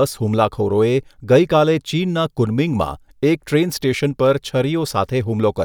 દસ હુમલાખોરોએ ગઈકાલે ચીનના કુનમિંગમાં એક ટ્રેન સ્ટેશન પર છરીઓ સાથે હુમલો